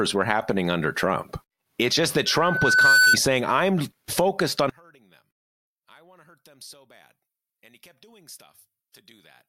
were happening under Trump. It's just that Trump was constantly saying, "I'm focused on hurting them. I want to hurt them so bad," and he kept doing stuff to do that.